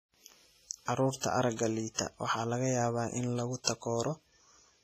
Carruurta aragga liita waxaa laga yaabaa in lagu takooro